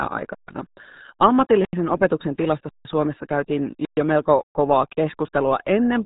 etäaikana. Ammatillisen opetuksen tilasta Suomessa käytiin jo melko kovaa keskustelua ennen